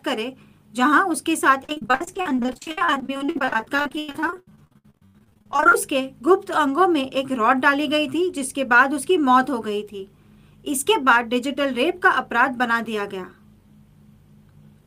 करें जहां उसके साथ एक बस के अंदर छह आदमियों ने बलात्कार किया था और उसके गुप्त अंगों में एक रॉड डाली गई थी जिसके बाद उसकी मौत हो गई थी इसके बाद डिजिटल रेप का अपराध बना दिया गया